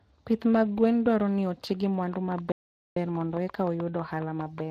Pith mag gwen dwaro ni oti gi mwandu maber mondo eka oyud ohala maber.